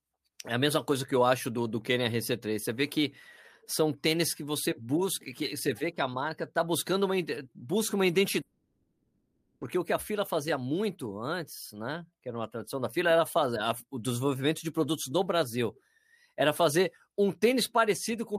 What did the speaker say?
é a mesma coisa que eu acho do, do Kenya Racer 3. Você vê que são tênis que você busca, que você vê que a marca está buscando uma, busca uma identidade. Porque o que a fila fazia muito antes, né? Que era uma tradição da fila, era fazer a, o desenvolvimento de produtos no Brasil. Era fazer um tênis parecido com